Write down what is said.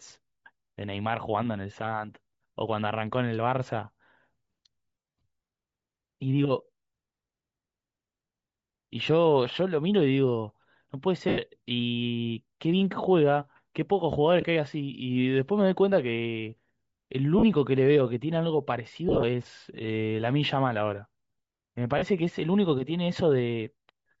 de Neymar jugando en el Santos o cuando arrancó en el Barça. Y digo, Y yo, yo lo miro y digo, no puede ser, y qué bien que juega, qué pocos jugadores que hay así. Y después me doy cuenta que el único que le veo que tiene algo parecido es eh, Lamine Yamal ahora. Me parece que es el único que tiene eso